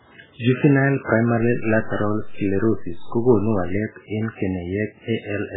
Juvenile primary lateral scelerosis kokoonu walrt en keneyeek ALS2.